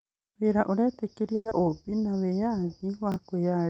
Wĩra ũretĩkĩria ũũmbi na wĩyathi wa kwĩyaria